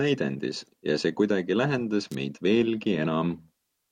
näidendis ja see kuidagi lähendas meid veelgi enam.